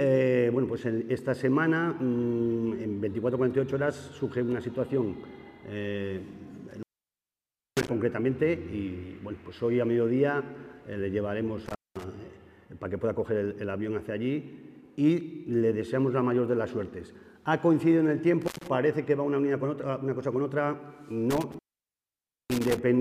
eh, bueno, pues esta semana, mm, en 24-48 horas, surge una situación eh, concretamente. Y bueno, pues hoy a mediodía eh, le llevaremos para que pueda coger el, avión hacia allí y le deseamos la mayor de las suertes. Ha coincidido en el tiempo, parece que va una, con otra, una cosa con otra, no.